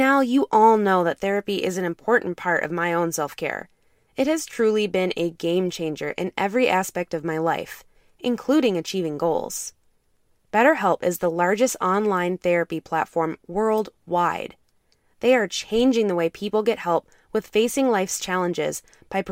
now, you all know that therapy is an important part of my own self care. It has truly been a game changer in every aspect of my life, including achieving goals. BetterHelp is the largest online therapy platform worldwide. They are changing the way people get help with facing life's challenges by